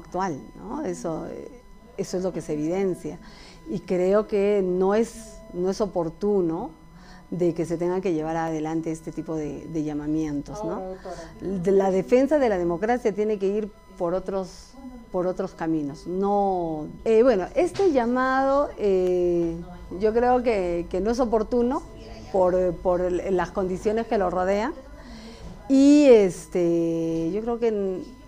actual, ¿no? Eso, eso es lo que se evidencia. Y creo que no es, no es oportuno de que se tenga que llevar adelante este tipo de, llamamientos. ¿no? Oh, la defensa de la democracia tiene que ir por otros, por otros caminos. No, eh, bueno, este llamado eh, yo creo que, no es oportuno por, las condiciones que lo rodean y este, yo creo que